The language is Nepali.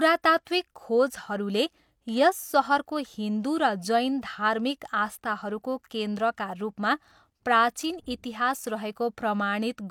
पुरातात्त्विक खोजहरूले यस सहरको हिन्दु र जैन धार्मिक आस्थाहरूको केन्द्रका रूपमा प्राचीन इतिहास रहेको प्रमाणित